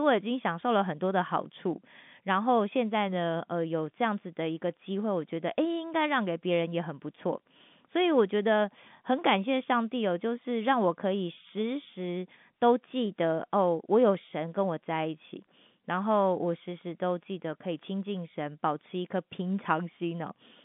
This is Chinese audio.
我已经享受了很多的好处。然后现在呢，呃，有这样子的一个机会，我觉得哎，应该让给别人也很不错。所以我觉得很感谢上帝哦，就是让我可以时时都记得哦，我有神跟我在一起。然后我时时都记得可以亲近神，保持一颗平常心哦，